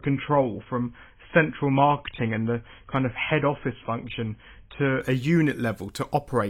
control from central marketing and the kind of head office function to a unit level to operators.